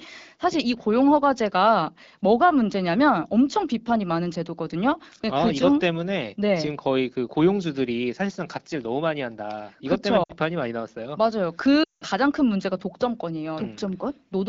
사실 이 고용허가제가 뭐가 문제냐면 엄청 비판이 많은 제도거든요. 아, 그중, 이것 때문에 네. 지금 거의 그 고용주들이 사실상 갑질 너무 많이 한다. 이것 그쵸. 때문에 비판이 많이 나왔어요. 맞아요. 그 가장 큰 문제가 독점권이에요. 음. 독점권?